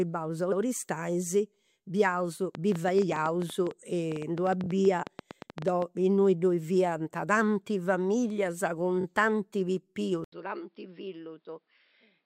arribaus a Aristanis biaus bivaiaus in d'una bia do innui ddoi fiant tanti familias cun tantis, tanti fillus.